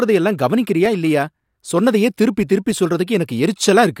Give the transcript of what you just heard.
எல்லாம் கவனிக்கிறியா இல்லையா? சொன்னதையே திருப்பி திருப்பி சொல்றதுக்கு எனக்கு எரிச்சலா இருக்கு.